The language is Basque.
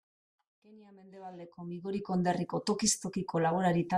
Kenya mendebaldeko Migori konderriko tokiz tokiko laborari